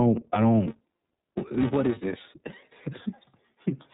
don't. I don't. wh- What is this?